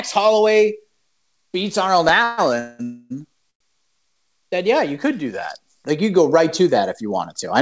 Holloway beats Arnold Allen, then yeah, you could do that. Like you go right to that if you wanted to. I